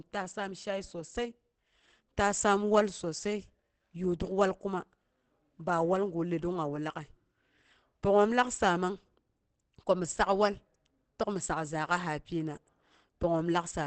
ta saam shaai susai, ta saam wal susai yorok wal kuma ba wal gu ledongngawu lag'ai. Pangngoom lak komi sak wal tək sak zaak'aha pyina, pangngoom lak